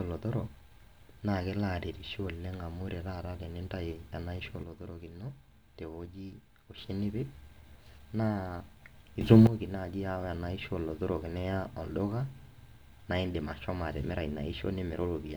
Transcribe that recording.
olotorok naa kelo aretisho oleng amu ore taata tenintayu enaisho oolotorok ino teweji oshi nipik naa itumoki naaji aawa enaisho olotorok niya olduka naa indim ashomo atimira ina aisho nimiru ropiyiani